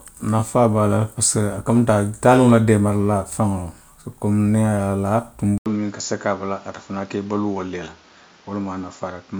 nafaa be a la parisiko a ka munta ko taliŋo la deemaarilaŋo faŋo komi niŋ a ye alaa, tunboolu minnu ka seki a bala, a fanaŋ ka baluu ate fanaŋ ke i baluu wolu le la. Wo lemu a nafaa ti, a